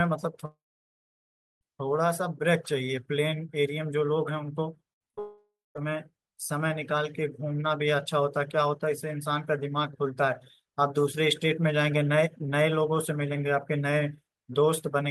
मतलब थोड़ा सा ब्रेक चाहिए प्लेन एरिया में जो लोग हैं उनको समय समय निकाल के घूमना भी अच्छा होता है क्या होता है इससे इंसान का दिमाग खुलता है आप दूसरे स्टेट में जाएंगे नए नए लोगों से मिलेंगे आपके नए दोस्त